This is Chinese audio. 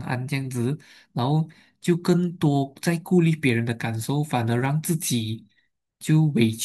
案这样子。然后就更多在顾虑别人的感受，反而让自己就委